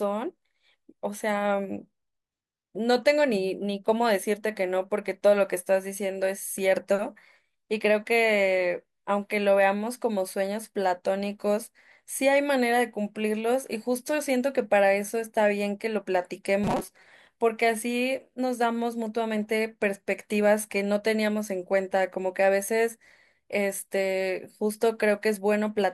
razón. O sea, mm, no tengo ni, ni cómo decirte que no, porque todo lo que estás diciendo es cierto. Y creo que, aunque lo veamos como sueños platónicos, sí hay manera de cumplirlos y justo siento que para eso está bien que lo platiquemos, porque así nos damos mutuamente perspectivas que no teníamos en cuenta, como que a veces, este, justo creo que es bueno